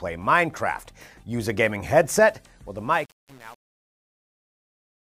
play Minecraft. Use a gaming headset? Well, the mic can now pull double duty as a dictation